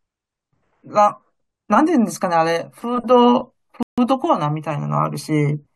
な、なんて言うんですかね、あれ、フード、フードコーナーみたいなのあるし、